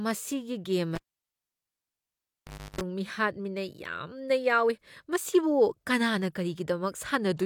ꯃꯁꯤꯒꯤ ꯒꯦꯝ ꯃꯤꯍꯥꯠ ꯃꯤꯅꯩ ꯌꯥꯝꯅ ꯌꯥꯎꯏ꯫ ꯃꯁꯤꯕꯨ ꯀꯅꯥꯅ ꯀꯔꯤꯒꯤꯗꯃꯛ ꯁꯥꯟꯅꯗꯣꯏꯅꯣ?